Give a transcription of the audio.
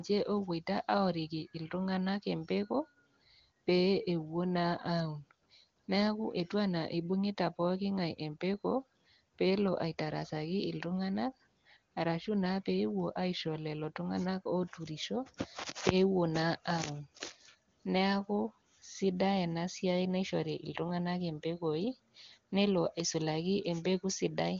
ninche opuoita aoriki iltung'ana empeko pee ewuo naa aun, neaku etiu anaa eibung'ita pookin ngai empeko pee elo aitarasaki iltung'ana arashu naa peepuo aisho lelo tung'ana ooturisho peewuo naa aun, neaku sidai ena siai naishori iltung'ana impekoi nelo aisulaki empeko sidai